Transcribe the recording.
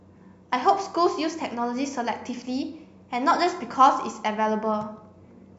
I hope schools use technology selectively and not just because it's available